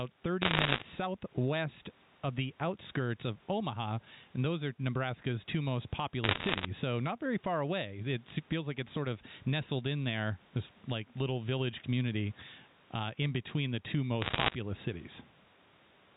30 minutes southwest of the outskirts of Omaha, and those are Nebraska's two most populous cities. So not very far away. It feels like it's sort of nestled in there, this like little village community uh, in between the two most populous cities.